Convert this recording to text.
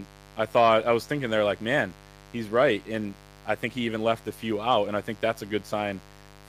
I thought, I was thinking there, like, man, he's right. And I think he even left a few out. And I think that's a good sign